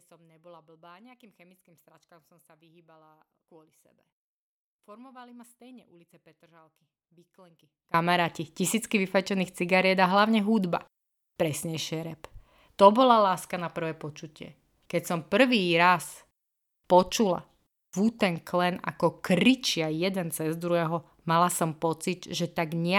som nebola blbá, nejakým chemickým stračkám som sa vyhýbala kvôli sebe. Formovali ma stejne ulice Petržalky, výklenky, kamaráti, tisícky vyfačených cigariet a hlavne hudba. Presnejšie rep. To bola láska na prvé počutie. Keď som prvý raz počula Wu ten klen ako kričia jeden cez druhého, mala som pocit, že tak